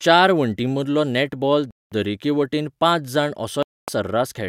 चार वण्टींमदलो नॅटबॉल दरेके वटेन पांच जाण असोय सर्रास खेळटात.